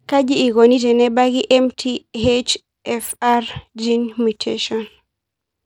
Kaji eikoni tenebaki MTHFR gene mutation?